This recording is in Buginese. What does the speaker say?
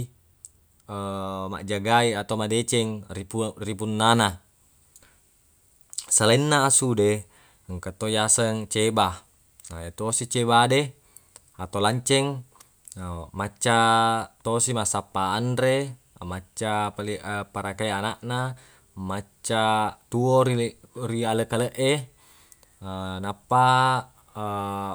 majjaga e atau madeceng ri puang- ri punnana selainna asu de engka to yaseng ceba na yatosi ceba de atau lanceng macca tosi massappa anre macca pale- parakai anaq na macca tuwo ri li- ri aleq-kaleq e nappa